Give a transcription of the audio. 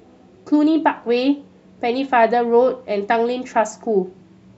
Cluny Park Way Pennefather Road and Tanglin Trust School